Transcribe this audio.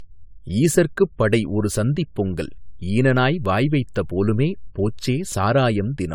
ஈசற்குப் படைஒரு சந்திப் பொங்கல் ஈனநாய் வாய்வைத்த போலுமே போச்சே சாராயம் தினம்